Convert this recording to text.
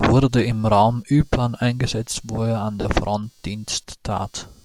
wurde im Raum Ypern eingesetzt, wo er an der Front Dienst tat.